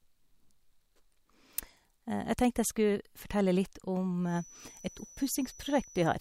Jeg tenkte jeg skulle fortelle litt om et oppussingsprosjekt vi har.